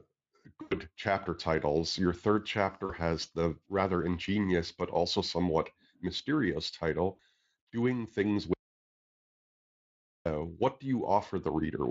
good chapter titles. Your third chapter has the rather ingenious but also somewhat mysterious title, Doing Things with Uh, what do you offer the reader